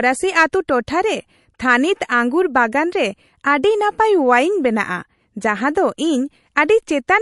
ᱯᱷᱚᱨᱟᱥᱤ ᱟᱛᱩ ᱴᱚᱴᱷᱟᱨᱮ ᱨᱮ ᱛᱷᱟᱹᱱᱤᱛ ᱟᱝᱜᱩᱨ ᱵᱟᱜᱟᱱ ᱨᱮ ᱟᱹᱰᱤ ᱱᱟᱯᱟᱭ ᱳᱣᱟᱭᱤᱱ ᱵᱮᱱᱟᱜᱼᱟ ᱡᱟᱦᱟᱸ ᱫᱚ ᱤᱧ ᱟᱹᱰᱤ ᱪᱮᱛᱟᱱ